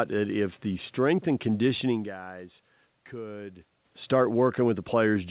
that if the strength and conditioning guys could start working with the players